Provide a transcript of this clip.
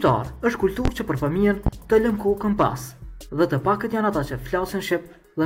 shqiptar, është kulturë që për fëmijën të lëmë kokën pas, dhe të pakët janë ata që flasin shqip dhe